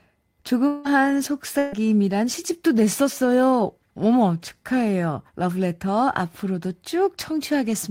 조그마한 속삭임이란 시집도 냈었어요. 어머, 축하해요. 러브레터 앞으로도 쭉 청취하겠습니다.